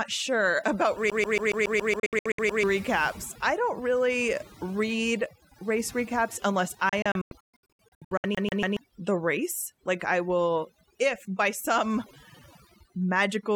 sure about race recaps. I don't really read race recaps unless I am running the race. Like I will, if by some magical